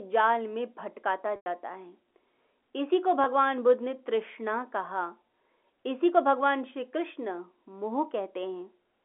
जाल में भटकाता जाता है इसी को भगवान बुद्ध ने तृष्णा कहा इसी को भगवान श्री कृष्ण मोह कहते हैं